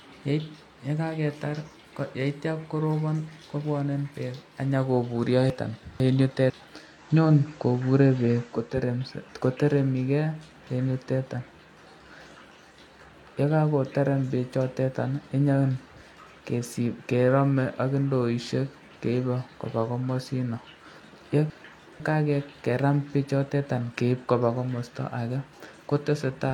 yeitya koroban kobwane bek akonyokoburyo eng yuteta, nyon kobure bek koteremiken eng yuteta, yekakoterem bek choteta konyekerame ak indoisyek keibe koba komasino, ye kakeram bek choteta keib koba komasta ake ketesetai